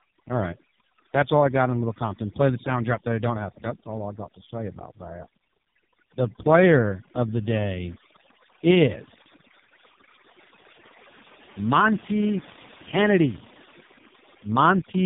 right. That's all I got in Little Compton. Play the sound drop that I don't have. That's all I got to say about that. The player of the day is Monty Kennedy. Monty